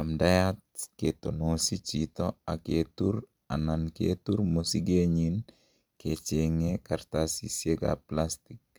Machamdiat kitonosi chito ak ketur anan ketur mosige nyin kechenge Kartasisiek ab palstig.